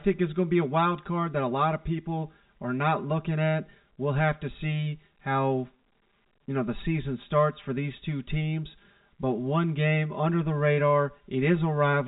think is going to be a wild card that a lot of people are not looking at. We'll have to see how you know the season starts for these two teams. But one game under the radar, it is a